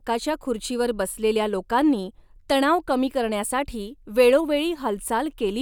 चाकाच्या खुर्चीवर बसलेल्या लोकांनी तणाव कमी करण्यासाठी वेळोवेळी हालचाल केली